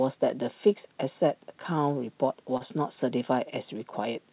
was that the fixed asset count report was not certified as required